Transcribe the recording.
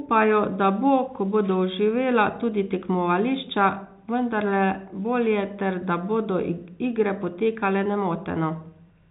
upajo, da bo, ko bodo oživela tudi tekmovališča, vendarle bolje ter da bodo igre potekale nemoteno.